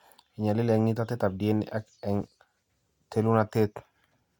Inyaliil eng' nyitatetap DNA ak eng' telunateet.